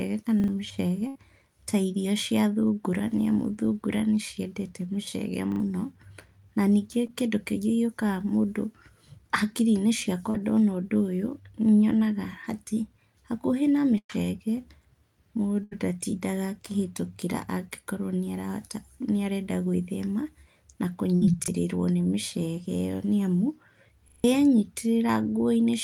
kana mĩcege ta irio cia thungura nĩamu thungura nĩciendete mĩcege mũno. Na ningĩ kĩndũ kĩngĩ gĩũkaga mũndũ hakiri-inĩ ciakwa ndona ũndũ ũyũ, nĩnyonaga nĩatĩ hakuhĩ na mĩcege mũndũ ndatindaga akĩhĩtũkĩra angĩkorwo nĩarahota nĩarenda gwĩthema na kũnyitĩrĩrwo nĩ mĩcege ĩyo nĩamu, yo yenyitĩrĩra nguo-inĩ